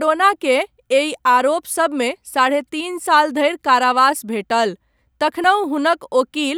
कार्डोनाकेँ, एहि आरोप सबमे, साढ़े तीन साल धरि कारावास भेटल, तखनहु हुनक ओकील